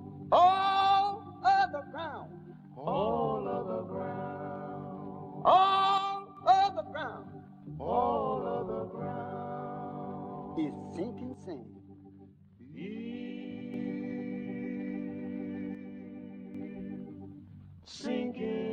All other ground. All other ground. All other ground. All other ground. It's sinking sand. Yeah.